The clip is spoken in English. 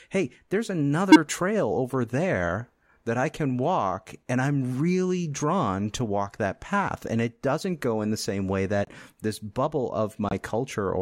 hey there's another trail over there that I can walk and I'm really drawn to walk that path. And it doesn't go in the same way that this bubble of my culture or